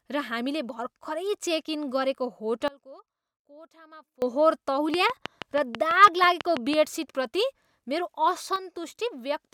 र हामीले भर्खरै चेक इन गरेको होटलको कोठामा फोहोर तौलिया र दाग लागेको बेडसिटप्रति मेरो असन्तुष्टि व्यक्त